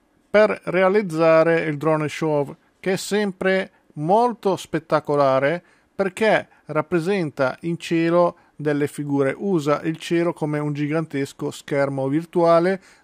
per realizzare il drone show che è sempre molto spettacolare perché rappresenta in cielo delle figure, usa il cielo come un gigantesco schermo virtuale